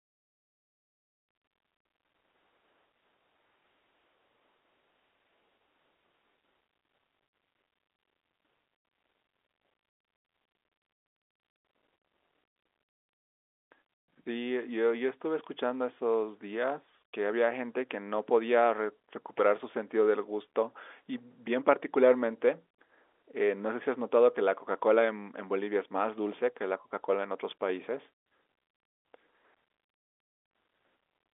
Sí, yo, yo estuve escuchando esos días que había gente que no podía re- recuperar su sentido del gusto y bien particularmente, eh, no sé si has notado que la Coca-Cola en, en Bolivia es más dulce que la Coca-Cola en otros países.